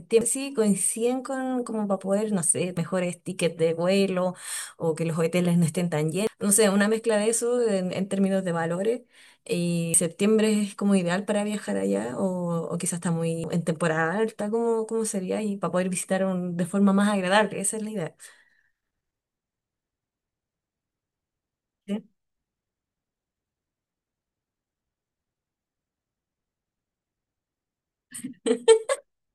septiembre. sé si coinciden con, como para poder, no sé, mejores tickets de vuelo o que los hoteles no estén tan llenos. No sé, una mezcla de eso en, en términos de valores. Y septiembre es como ideal para viajar allá o, o quizás está muy en temporada alta, ¿cómo, cómo sería? Y para poder visitar un- de forma más agradable, esa es la idea. ¿sí?